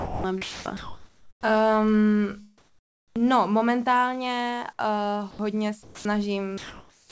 volném čase? Um, No, momentálně uh, hodně se snažím jako